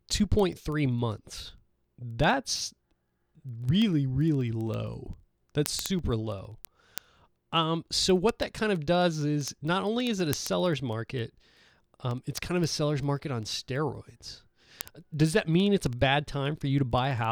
two point three months. That's really really low. That's super low. Um, so what that kind of does is not only is it a seller's market, um, it's kind of a seller's market on steroids. Does that mean it's a bad time for you to buy a